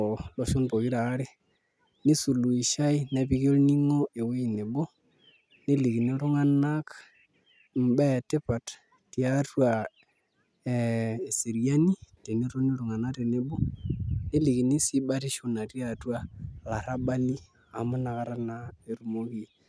loshon pokira aare nisuluhishai nepiki olning'o ewuei nebo nelikini iltung'anak imbaa etipat tiatua ee eseriani pee etoni iltung'anak tenebo nelikini sii batisho natii atua ilarrabali amu nakata naa etumoki